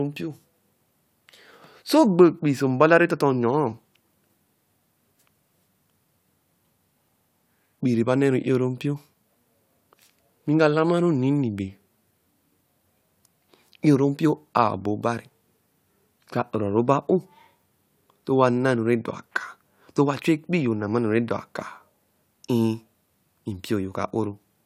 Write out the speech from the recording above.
mpio. Sɛ ogbo ekpii ɔsɔ mbala rɛ tɔtɔ nnɔɔ ekpii nɛba nɛ ru i-o-ro mpip. Ni ga lamaru nnini bẹ i-o-ro mpio a-ɔbɔ oban. Eska a’ra tu ɔbɔ a-o ntɔ owa na-enu rɛ dɔ aka-a. Tɔ owa chu ekpii yo nama enu rɛ ɛdɔ akaa, err mpio yo ka oro.